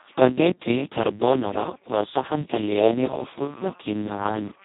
Spaghetti carbonara waa saxan talyaani oo fudud laakiin macaan.